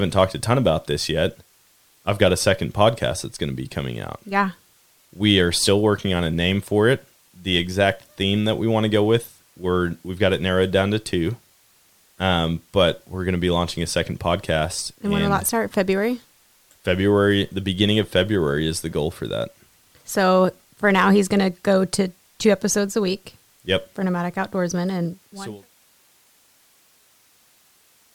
haven't talked a ton about this yet. I've got a second podcast that's going to be coming out. Yeah. We are still working on a name for it. The exact theme that we want to go with, we're we've got it narrowed down to two. Um, but we're going to be launching a second podcast. And when will that start? February. February, the beginning of February is the goal for that. So for now he's going to go to two episodes a week. Yep. For nomadic outdoorsmen and one so we'll be airing one. Mondays and Thursdays,